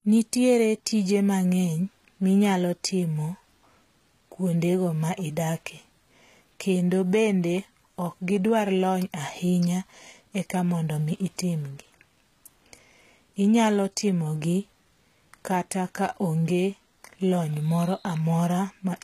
Nitiere tije mang'eny minyalo timo kuondego ma idake, kendo bende ok gidwar lony ahinya eka mondo itimgi. Inyalo timogi kata ka onge lony moro amora ma